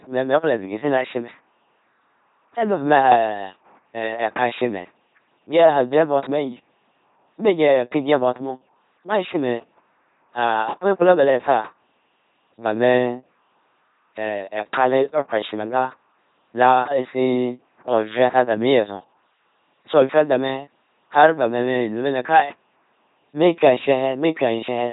meklo zgasin la ashe me emba ba ah eka ashe me gi ehadu eba utmo angyi, omba gi eka gi eba utmu nga ashe me ah akwe la ba lo sa ba me ekalo okhro ashe me nga lo asi ovye si ada me iyieson si ovye da me hare ba me lumile kaime kyu ashe he kyu awyensh he,